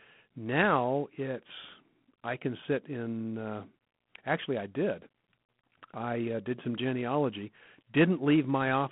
Now it's I can sit in. Uh, actually, I did. I uh, did some genealogy. Didn't leave my office